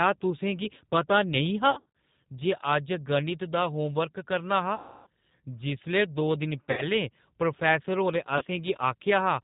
क्या तुसें गी पता नेईं हा जे अज्ज गणित दा होमवर्क करना हा? जिसलै दो दिन पैह्‌लें प्रोफैस्सर होरें असें गी आखेआ हा,